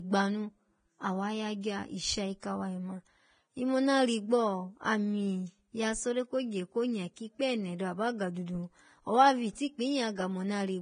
rigbanu. Awa yagya ishayi kawo yoma. Inmo na rigbo ami ya sore kogye konya kikpene do aba ga dudu owa vitikpi hin ya kamo na